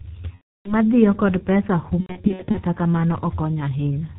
dhiyo kod pesa humbe tin kata kamano okonyo ahinya